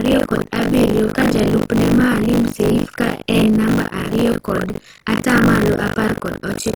ariyo kod abirio ka jalup ne Maalim Seif ka en namba ariyo kod ataa malo apar kod ochiko